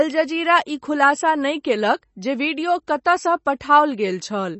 अल Jazeera ई खुलासा नहि कयलक, जे वीडियो कतयसँ पठाओल गेल छल।